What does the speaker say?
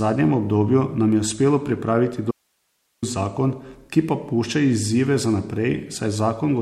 zadnjem obdobju nam je uspelo pripraviti zakon, ki pa pušča izzive za najprej, saj zakon